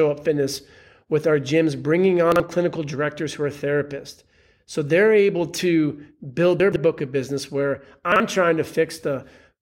Up Fitness with our gyms, bringing on clinical directors who are therapists. So they're able to build their book of business where I'm trying to fix the